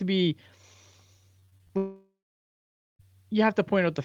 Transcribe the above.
to be you have to point out the